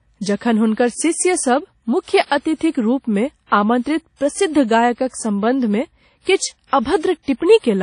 जखन हुनकर शिष्यसभ मुख्य अतिथिक रूपमे आमन्त्रित प्रसिद्ध गायकक सम्बन्धमे किछु अभद्र टिप्पणी